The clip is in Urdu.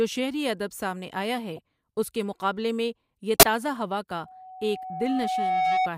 جو شعری ادب سامنے آیا ہے اس کے مقابلے میں یہ تازہ ہوا کا ایک دلنشین جھونکا